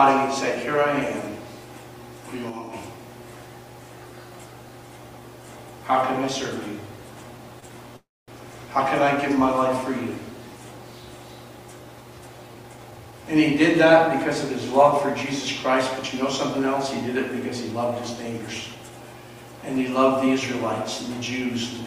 and he'd say, Here I am. What do you want me? How can I serve you? How can I give my life for you? And he did that because of his love for Jesus Christ, but you know something else? He did it because he loved his neighbors. And he loved the Israelites and the Jews and